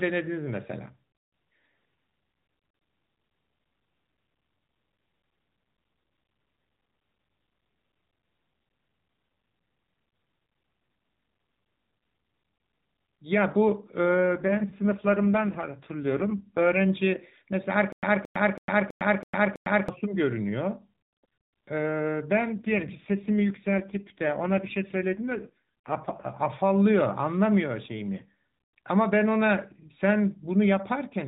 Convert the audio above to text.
denediniz mi mesela? Ya bu e, ben sınıflarımdan hatırlıyorum. Öğrenci mesela arkada masum görünüyor. E, ben diyelim ki sesimi yükseltip de ona bir şey söylediğimde apa- afallıyor, anlamıyor şeyimi. Ama ben ona sen bunu yaparken